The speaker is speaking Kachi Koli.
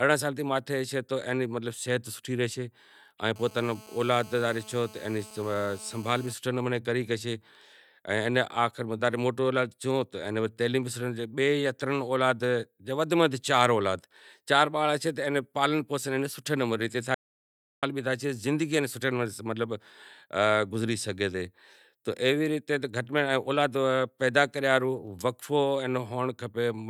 ٹیم ماتھے زڑیں۔ تو ایوی ریت اماں نے دھرم نیں جانڑ لازمی ہوئنڑ کھپے۔